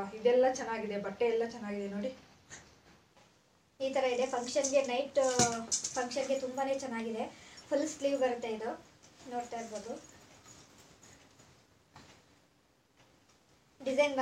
ಇದೆಲ್ಲ ಚೆನ್ನಾಗಿದೆ ಬಟ್ಟೆ ಎಲ್ಲ ಚೆನ್ನಾಗಿದೆ ನೋಡಿ ಈ ಥರ ಇದೆ ಫಂಕ್ಷನ್ಗೆ ನೈಟ್ ಫಂಕ್ಷನ್ಗೆ ತುಂಬಾ ಚೆನ್ನಾಗಿದೆ ಫುಲ್ ಸ್ಲೀವ್ ಬರುತ್ತೆ ಇದು ನೋಡ್ತಾ ಇರ್ಬೋದು ಡಿಸೈನ್